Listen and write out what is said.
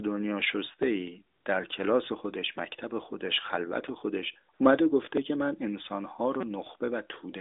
دنیا شسته ای در کلاس خودش، مکتب خودش، خلوت خودش اومده گفته که من انسانها رو نخبه و توده